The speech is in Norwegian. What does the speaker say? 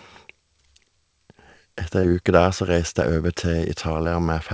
Etter ei uke der så reiste jeg over til Italia med